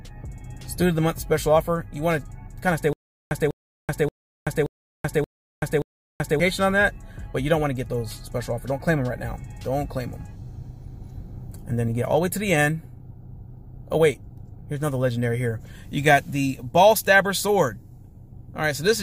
Student of the Month special offer. You want to kind of stay away clarification on that, but you don't want to get those special offers. Don't claim them right now. Don't claim them. And then you get all the way to the end. Oh, wait. Here's another legendary here. You got the Ball Stabber Sword. All right, so this